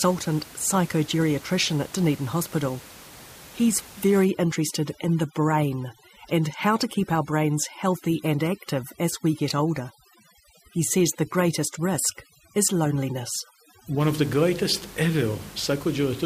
consultant psychogeriatrician at Dunedin Hospital. He's very interested in the brain and how to keep our brains healthy and active as we get older. He says the greatest risk is loneliness. One of the greatest ever psychogeriatricians